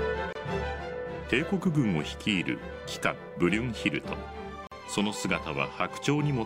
帝国軍を率いる機関ブリュンヒルトその姿は白鳥にも